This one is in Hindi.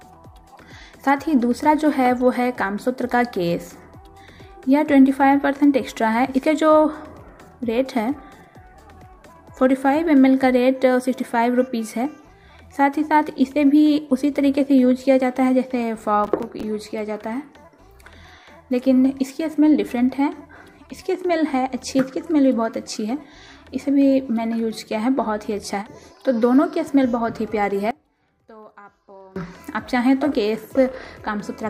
साथ ही दूसरा जो है वो है कामसूत्र का केस यह 25 परसेंट एक्स्ट्रा है इसका जो रेट है 45 फाइव का रेट सिक्सटी फाइव रुपीज़ है साथ ही साथ इसे भी उसी तरीके से यूज किया जाता है जैसे फॉग को यूज किया जाता है लेकिन इसकी स्मेल डिफरेंट है इसकी स्मेल है अच्छी इसकी स्मेल भी बहुत अच्छी है इसे भी मैंने यूज किया है बहुत ही अच्छा है तो दोनों की स्मेल बहुत ही प्यारी है तो आप आप चाहें तो केस कामसूत्रा